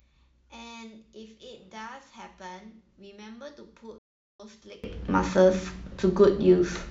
and if it does happen remember to put those leg muscles to good use